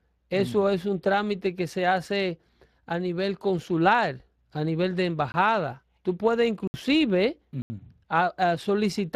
Eso es un trámite que se hace a nivel consular, a nivel de embajada. Tú puedes inclusive solicitar